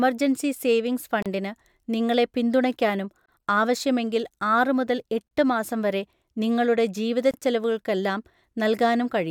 Emergency savings ഫണ്ടിന് നിങ്ങളെ പിന്തുണയ്ക്കാനും ആവശ്യമെങ്കിൽ ആറ് മുതൽ എട്ട് മാസം വരെ നിങ്ങളുടെ ജീവിതച്ചെലവുകൾക്കെല്ലാം നൽകാനും കഴിയണം.